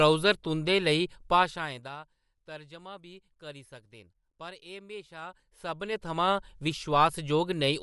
browser तुंʼदे लेई भाशाएं दा तरजमा बी करी सकदे न, पर एह्‌‌ म्हेशा सभनें थमां विश्वास जोग नेईं